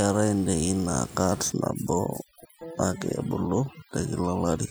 keetae ndaiki naa kat nabo ake ebulu te kila olari